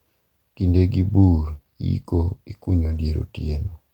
Kindegi bur iko ikunyo dier otieno.